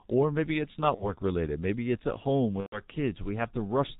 or maybe it's not work related. Maybe it's at home with kids. We have to rush